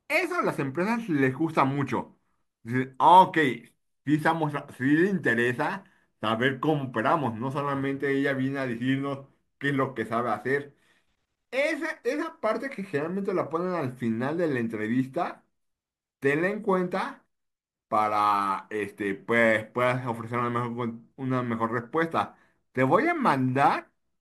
Eso a las empresas les gusta mucho. Dicen, ah, ok, sí, estamos, sí le interesa saber cómo operamos, no solamente ella viene a decirnos qué es lo que sabe hacer. Esa, esa parte que generalmente la ponen al final de la entrevista, tenla en cuenta para este, pues, puedas ofrecer una mejor, con- una mejor respuesta. Te voy a mandar,